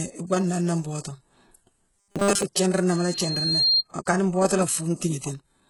iwoo nanné mbootu. Ngoo yick fuu thiiriingma mu la thiiriini. Akane mbootu la fuune itiignéétima